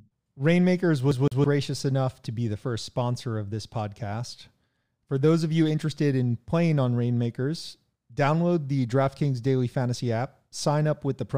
Reignmakers was gracious enough to be the first sponsor of this podcast. For those of you interested in playing on Reignmakers, download the DraftKings Daily Fantasy app sign up with the